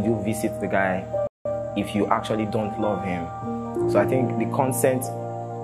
you visit the guy if you actually don't love him? So I think the consent